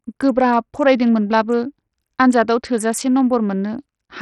गोब्राब फरायदोंमोनब्लाबो, आनजादआव थोजासे मोजां नम्बर मोननो